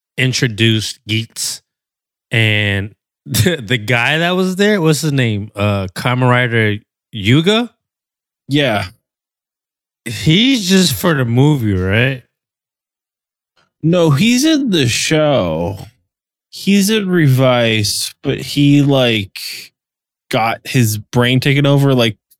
introduced Geats and the, the guy that was there, what's his name? Uh Kamen Yuga? Yeah. He's just for the movie, right? No, he's in the show. He's in revise but he like got his brain taken over like